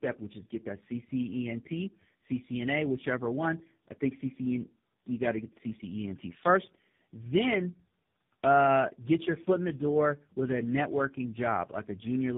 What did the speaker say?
step, which is get that CCENT, CCNA, whichever one. I think CCN, you got to get CCENT first. Then uh, get your foot in the door with a networking job, like a junior